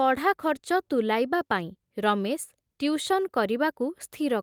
ପଢ଼ାଖର୍ଚ୍ଚ ତୁଲାଇବାପାଇଁ, ରମେଶ୍, ଟିଉସନ୍ କରିବାକୁ ସ୍ଥିର